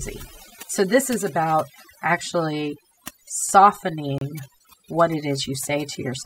So, this is about actually softening what it is you say to